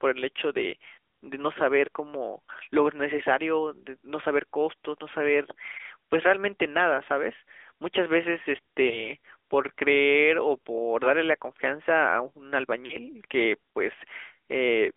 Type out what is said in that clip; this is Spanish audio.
por el hecho de, de no saber cómo lo necesario, de no saber costos, no saber, pues realmente nada, ¿sabes? Muchas veces, este, por creer o por darle la confianza a un albañil que, pues, eh,